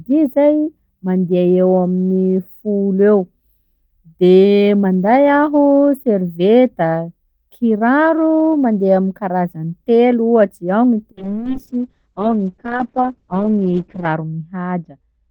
zay mandea eo amy folo eo, de manday aho serveta, kiraro mandea amin'ny karazany telo ohatsy, ao ny tenisy, ao ny kapa, ao gny kiraro mihaja.